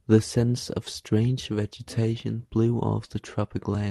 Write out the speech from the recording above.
The scents of strange vegetation blew off the tropic land.